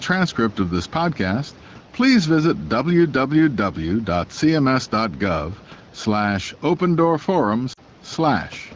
transcript of this podcast, please visit www.cms.gov slash opendoorforums slash.